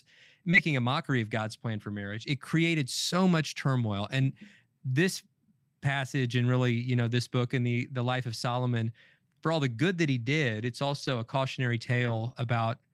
making a mockery of God's plan for marriage. It created so much turmoil. And this passage and really, you know, this book and the the life of Solomon, for all the good that he did, it's also a cautionary tale about